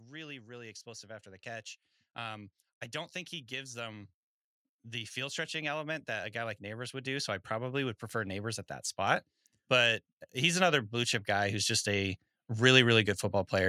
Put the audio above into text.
really, really explosive after the catch. Um, I don't think he gives them the field stretching element that a guy like Nabers would do. So I probably would prefer Nabers at that spot. But he's another blue chip guy who's just a really, really good football player.